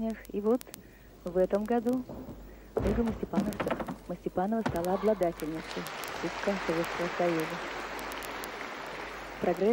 И вот в этом году Ольга Мастепанова, Мастепанова стала обладательницей Кубка Советского Союза. Прогресс